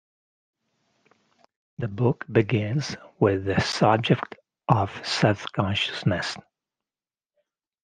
The book begins with the subject of self-consciousness.